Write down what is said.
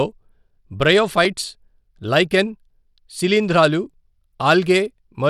bryophytes, lichen, శిలీంధ్రాలు, algae